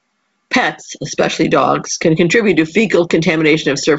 Pets, especially dogs, can contribute to fecal contamination of surface